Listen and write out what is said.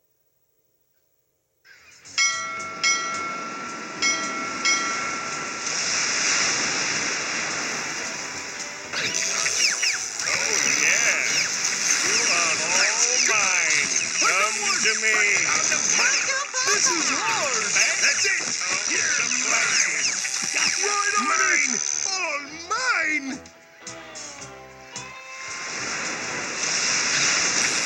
me. This is yours. That's it. You're mine. Right mine. All mine.